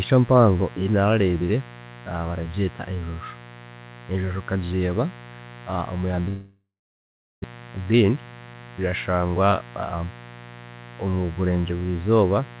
mpango eyi naarareebire baragyeeta enjojo, enjojo nkagireeba omwiihamba Bwindi erirashangwa omuburengyerwa eizooba